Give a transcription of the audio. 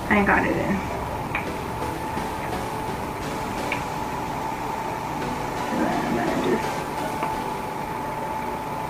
I got it in.